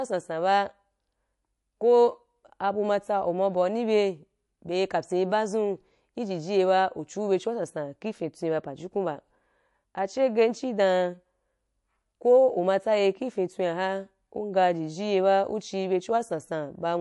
wasansan ba, ko abu matsɛ ums ba’uni ibe, be kapti ba ziu, ijiji ye ba, u chu be chu wasansan ki fintwen ba. Che’ge chi dan ko uma tsaye ki fintwen ha, ungha juyeba uchi bechu wasansan ba